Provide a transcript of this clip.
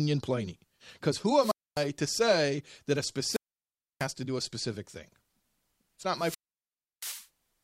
inyan pleni. Because who to say that a specific has to do a specific thing? It's not